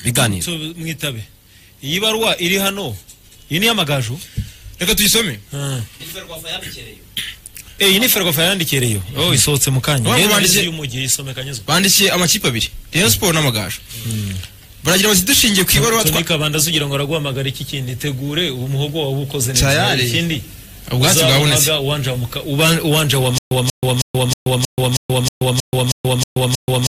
biganiro mwitabe iyi baruwa iri hano iyi ni iy'amagaju reka tuyisome eh, iyi ni ferwafa yandikireyo oh isohotse mu kanya bandikiye amakipe abiri rayon siporo n'amagaju hmm. baragira bati dushingiye ku ibaruwa toni kabanda zugira ngo araguhamagara iki kindi itegure umuhogo wawe ukoze neza ikindi ubwatsi bwabonetse uwanja wa mahoro